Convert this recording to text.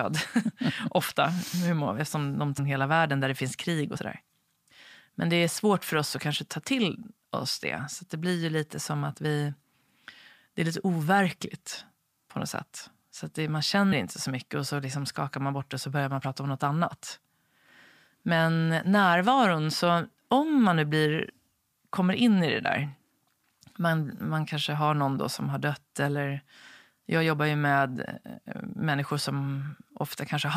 död. Ofta. Humor, eftersom de tar in hela världen där det finns krig och sådär. Men det är svårt för oss att kanske ta till oss det. Så det blir ju lite som att vi... Det är lite overkligt på något sätt. Så att det, man känner inte så mycket och så liksom skakar man bort det och så börjar man prata om något annat. Men närvaron, så om man nu blir, kommer in i det där man, man kanske har någon då som har dött eller jag jobbar ju med eh, människor som ofta kanske